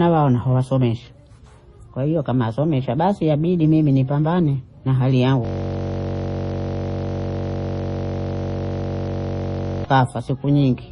wao na hawasomesha, kwa hiyo kama asomesha basi yabidi mimi nipambane na hali yangu kafa siku nyingi